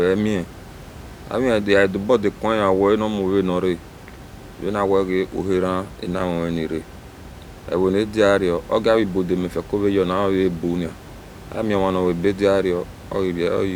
emi aveiya dobodakhe owanimuve nara vaniwi ohe-eran ole-ena uhon-lenia owhonidio ogiebudime rafcorabuni amima nawiebe niro